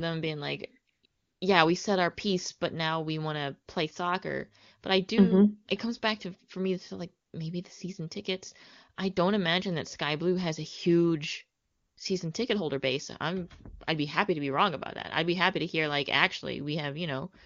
them being like yeah we said our piece but now we want to play soccer but i do mm-hmm. it comes back to for me to like maybe the season tickets I don't imagine that Sky Blue has a huge season ticket holder base. I'm I'd be happy to be wrong about that. I'd be happy to hear like actually we have, you know,